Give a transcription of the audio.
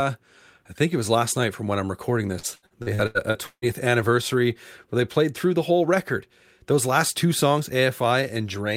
I think it was last night from when I'm recording this. They had a, a 20th anniversary where they played through the whole record. Those last two songs, AFI and Drain,